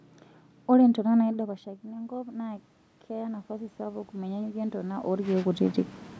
Ore ntonaa naidapashakino enkop naakeya nafasi sapuk, menyanyukie ntona oo orkiek kutitii.